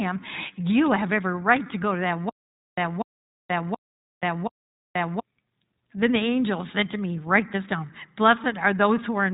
Lamb, you have every right to go to that Then the angel said to me, Write this down. Blessed are those who are